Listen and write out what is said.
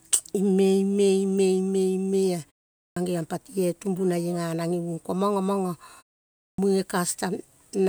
long ime, ime, ime, ime, ime ah mangeiong pati tumbunaie ganeng gei uong, komango mango, muge kastam